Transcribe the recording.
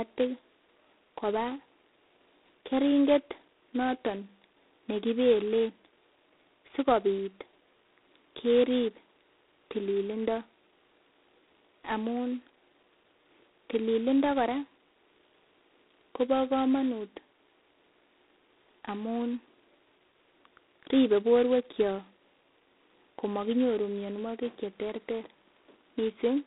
siratik koba keringet noton nekibelen sikobit kerip tililindo amun tililindo kora Kobo komonut amunribe borwek cho komakinyoru mionwokik che ter ter mising